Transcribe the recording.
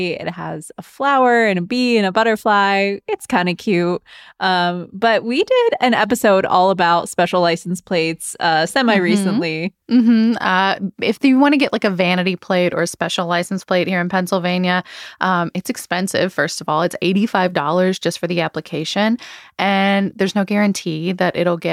It has a flower and a bee and a butterfly. It's kind of cute. Um, but we did an episode all about special license plates uh, semi mm-hmm. recently. Mm-hmm. Mm-hmm. Uh, if you want to get like a vanity plate or a special license plate here in Pennsylvania, um, it's expensive, first of all. It's $85 just for the application. And there's no guarantee that that it'll get